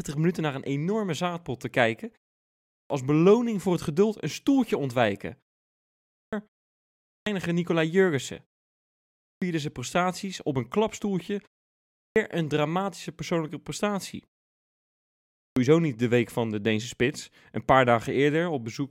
minuten naar een enorme zaadpot te kijken. als beloning voor het geduld een stoeltje ontwijken. een chagrijnige Nicolai Jurgensen. Hij botvierde zijn prestaties op een klapstoeltje weer een dramatische persoonlijke prestatie. Het sowieso niet de week van de Deense spits. Een paar dagen eerder, op bezoek